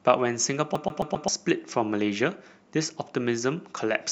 but when Singapore split from Malaysia this optimism collapsed